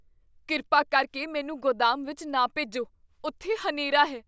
ਕਿਰਪਾ ਕਰਕੇ ਮੈਨੂੰ ਗੋਦਾਮ ਵਿੱਚ ਨਾ ਭੇਜੋ। ਉਥੇ ਹਨੇਰਾ ਹੈ।